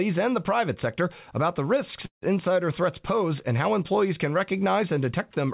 and the private sector about the risks insider threats pose and how employees can recognize and detect them